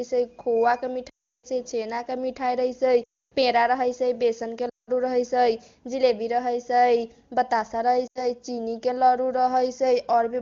रहैसै, खोवाके मिठाइ रहैसै, छेनाके मिठाइ रहैसै, पेडा रहैसै, बेसनके लडु रहैसै, जिलेबी रहैसै, बातासा रहैसै, चिनीके लरु रहैसै, औरभी